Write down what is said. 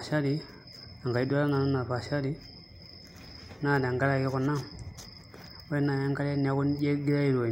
enkaeduata naa napaashari naa tenakaraki kuna ore naai enkare teneeku nijia egirai aiko